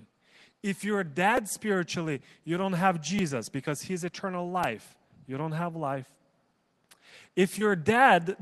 If you're dead spiritually, you don't have Jesus because he's eternal life. You don't have life. If you're dead,